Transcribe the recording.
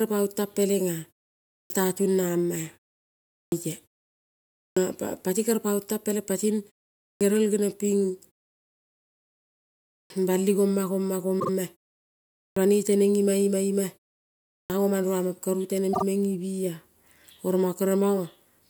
paong tang pelenga, tea tunga maea oia kengo kere pati paong tang peleng patineng gerel geniong ping bali goma goma gomaea, banoi teneng ima ima imaea, ngo mang nieama ping karu teneng meng ibiea. Komongo kere mongo